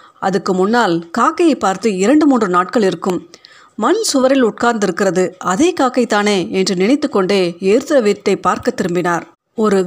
அதுக்கு முன்னால் காக்கையை பார்த்து இரண்டு மூன்று நாட்கள் இருக்கும் மண் சுவரில் உட்கார்ந்திருக்கிறது அதே காக்கைத்தானே என்று நினைத்து கொண்டே ஏறுத வீட்டை பார்க்க திரும்பினார் ஒரு